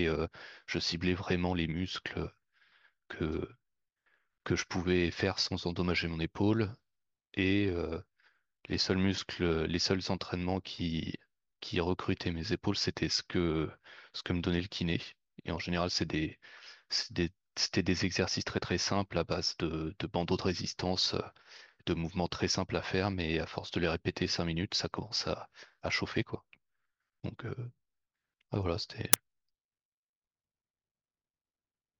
euh, je ciblais vraiment les muscles que, que je pouvais faire sans endommager mon épaule et euh, les seuls muscles, les seuls entraînements qui, qui recrutaient mes épaules, c'était ce que, ce que me donnait le kiné. Et en général, c'est des, c'est des- c'était des exercices très très simples à base de, de bandeaux de résistance euh, de mouvements très simples à faire, mais à force de les répéter cinq minutes, ça commence à, à chauffer, quoi. Donc euh, ah, voilà, c'était,